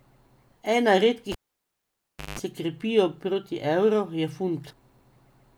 Ena redkih se krepijo proti evru, je funt.